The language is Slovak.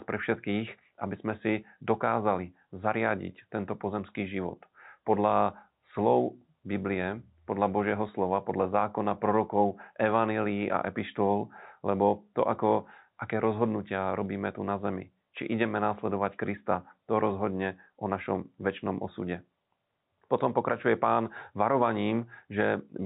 pre všetkých, aby sme si dokázali zariadiť tento pozemský život podľa slov Biblie, podľa Božieho slova, podľa zákona prorokov, evanílií a epištol, lebo to, ako, aké rozhodnutia robíme tu na zemi, či ideme následovať Krista, to rozhodne o našom väčšnom osude. Potom pokračuje pán varovaním, že